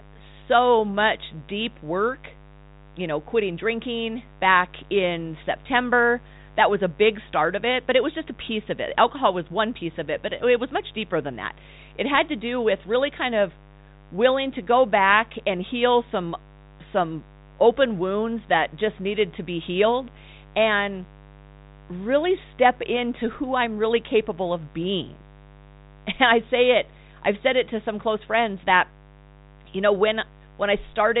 so much deep work you know, quitting drinking back in September. That was a big start of it, but it was just a piece of it. Alcohol was one piece of it, but it, was much deeper than that. It had to do with really kind of willing to go back and heal some some open wounds that just needed to be healed and really step into who I'm really capable of being. And I say it, I've said it to some close friends that you know, when when I started